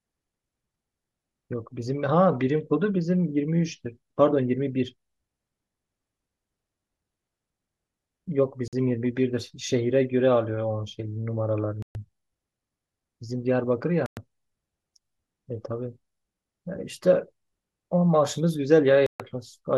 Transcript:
Yok bizim ha birim kodu bizim 23'tür. Pardon 21. Yok bizim 21'dir. Şehire göre alıyor o şey numaralarını. Bizim Diyarbakır ya. E tabii. Ya işte o maaşımız güzel ya yaklaşık.